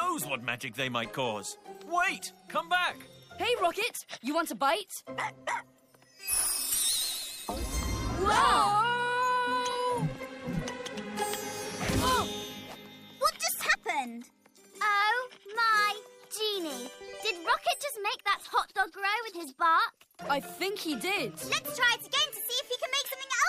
knows what magic they might cause? Wait! Come back! Hey, Rocket! You want a bite? Whoa! Oh! What just happened? Oh, my genie. Did Rocket just make that hot dog grow with his bark? I think he did. Let's try it again to